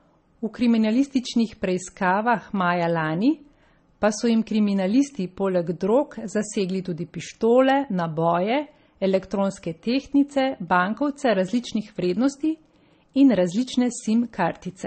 V kriminalističnih preiskavah maja lani pa so jim kriminalisti poleg drog zasegli tudi pištole, naboje, elektronske tehtnice, bankovce različnih vrednosti in različne sim kartice.